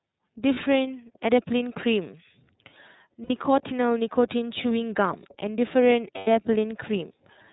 Differin Adapalene Cream Nicotinell Nicotine Chewing Gum and Differin Adapalene Cream